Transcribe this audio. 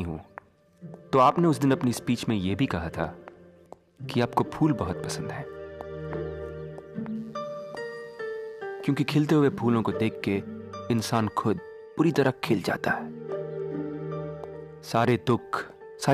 हूं तो आपने उस दिन अपनी स्पीच में यह भी कहा था कि आपको फूल बहुत पसंद है क्योंकि खिलते हुए फूलों को देख के इंसान खुद पूरी तरह खिल जाता है सारे दुख सारी